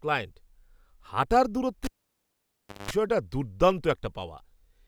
Client, "হাঁটার দূরত্বে বিষয়টা দুর্দান্ত একটা পাওয়া।